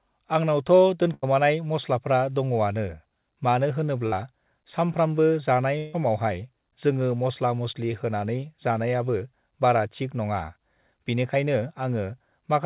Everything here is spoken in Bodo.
आंनावथ' दोनखोमानाय मस्लाफ्रा दङआनो मानो होनोब्ला सामफ्रामबो जानाय समावहाय जोङो मस्ला मस्लि होनानै जानायाबो बारा थिख नङा बिनिखायनो आङो